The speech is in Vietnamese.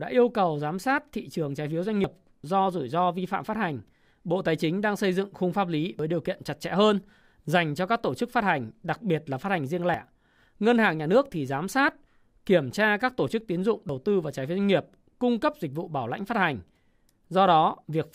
đã yêu cầu giám sát thị trường trái phiếu doanh nghiệp do rủi ro vi phạm phát hành, Bộ Tài chính đang xây dựng khung pháp lý với điều kiện chặt chẽ hơn dành cho các tổ chức phát hành, đặc biệt là phát hành riêng lẻ. Ngân hàng nhà nước thì giám sát, kiểm tra các tổ chức tín dụng đầu tư và trái phiếu doanh nghiệp cung cấp dịch vụ bảo lãnh phát hành. Do đó, việc